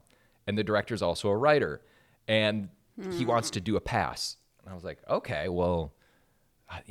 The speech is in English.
and the director's also a writer, and mm. he hmm. wants to do a pass. And I was like, okay, well, you